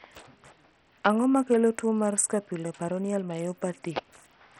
ang'o makelo tuo mar scapuloperoneal myopathy?